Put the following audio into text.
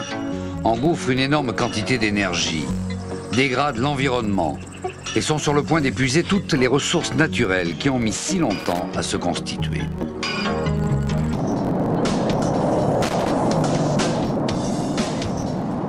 engouffrent une énorme quantité d'énergie, dégradent l'environnement et sont sur le point d'épuiser toutes les ressources naturelles qui ont mis si longtemps à se constituer.